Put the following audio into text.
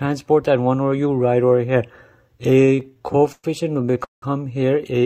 transport that one over u right over here. A coefficient will become here a